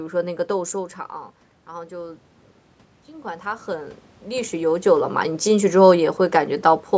如说那个斗兽场，然后就尽管它很历史悠久了嘛，你进去之后也会感觉到破